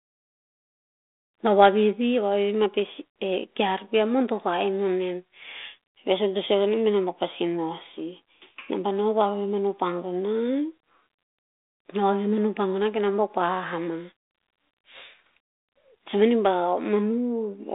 nom pa vavihvih mah peh eh kear pih a mon to va'en non nehn. Veh suk to sue mani beh nom a buok pasi no sih. nom pah noh nom pa noh pa vavih ma manu panguna. Nom pah vavivih manu panguna keh nom a buok pa ha'ah ma. Sue mani ba